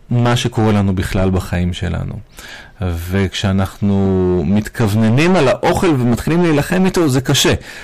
מה שקורה לנו בכלל בחיים שלנו. וכשאנחנו מתכווננים על האוכל ומתחילים להילחם איתו, זה קשה.